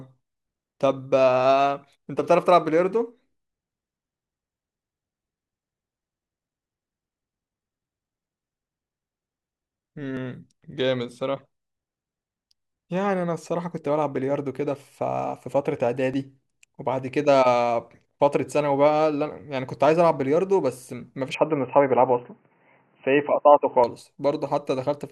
طب آه، انت بتعرف تلعب بلياردو امم جامد صراحه. يعني انا الصراحه كنت بلعب بلياردو كده ف- في فتره اعدادي وبعد كده فتره ثانوي بقى اللي أنا- يعني كنت عايز العب بلياردو بس ما فيش حد من اصحابي بيلعبه اصلا فايه فقطعته خالص برضه حتى دخلت في